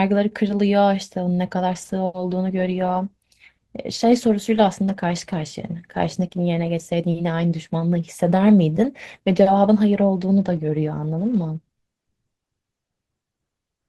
önyargıları kırılıyor, işte onun ne kadar sığ olduğunu görüyor. E, Şey sorusuyla aslında karşı karşıya. yani. Karşındakinin yerine geçseydin yine aynı düşmanlığı hisseder miydin? Ve cevabın hayır olduğunu da görüyor anladın mı?